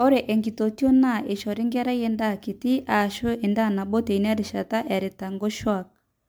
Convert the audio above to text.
ore enkitotio naa eishori nkera endaa kiti aashu endaa nabo teina rishata eerita nkoshuaak